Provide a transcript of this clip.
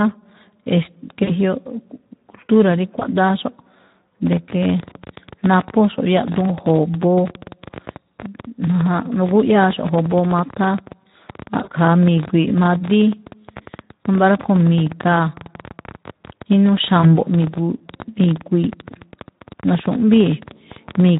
rá, e̱st- ge̱jyoꞌ kultura rí kuaꞌdááxo̱ꞌ, de que naphóxo̱ꞌ yaꞌduun jo̱boo, ajánꞌ. Núgúyáaxo̱ꞌ jo̱boo matháá, ma̱ꞌkha̱a mi̱gui̱i̱ꞌ madíí, ámba̱ róꞌkho̱ mi̱ga̱a̱. Inuu xa̱mbo̱ꞌ mi̱gu̱ꞌ-mi̱gui̱i̱ꞌ, na̱xu̱mbíiꞌ,